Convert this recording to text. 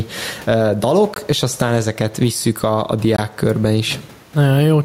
dalok, és aztán ezeket visszük a, a diákkörben is. Nagyon jó,